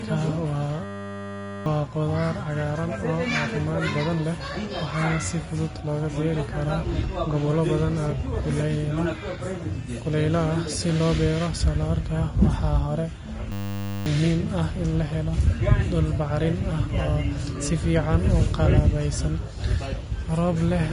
waa cagaaran oo caafimaad badan leh, waxaana si fudud looga beeri karaa gobollo badan oo kuleylaha ah. Si loo beero salaarka, marka hore muhiim ah in la helo dhul bacrin ah oo si fiican u qalabeysan, roob leh